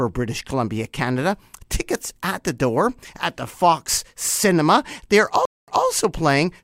British Columbia, Canada tickets at the door at the Fox Cinema. They are also playing